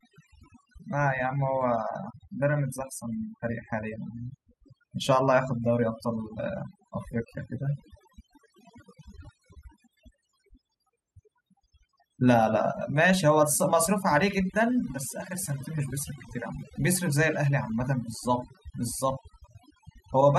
لا يا عم هو بيراميدز احسن فريق حاليا يعني. ان شاء الله ياخد دوري ابطال آه، افريقيا كده لا لا ماشي هو تص- مصروف عليه جدا بس اخر سنتين مش بيصرف كتير عامة بيصرف زي الاهلي عامة بالظبط بالظبط هو